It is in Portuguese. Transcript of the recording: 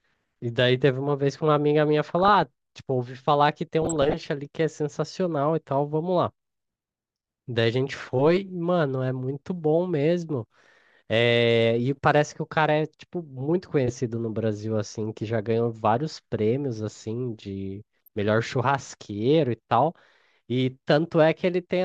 E daí teve uma vez que uma amiga minha falou, ah, tipo, ouvi falar que tem um lanche ali que é sensacional e tal, vamos lá. Daí a gente foi, e, mano, é muito bom mesmo. É, e parece que o cara é, tipo, muito conhecido no Brasil, assim, que já ganhou vários prêmios, assim, de melhor churrasqueiro e tal. E tanto é que ele tem